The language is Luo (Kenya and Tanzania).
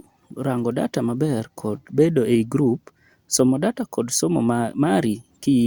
rango data maber kod bedo ei group somo data kod somo mari kiin